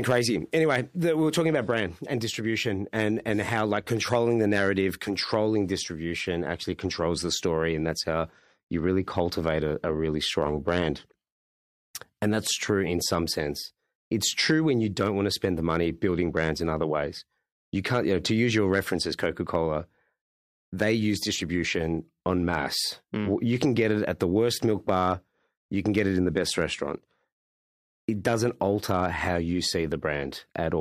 crazy. Anyway, the, we were talking about brand and distribution, and and how like controlling the narrative, controlling distribution, actually controls the story, and that's how you really cultivate a, a really strong brand. And that's true in some sense it's true when you don't want to spend the money building brands in other ways. You can't, you know, to use your references, Coca Cola, they use distribution en masse. Mm. You can get it at the worst milk bar, you can get it in the best restaurant. It doesn't alter how you see the brand at